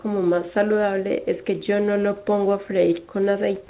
como más saludable es que yo no lo pongo a freír con aceite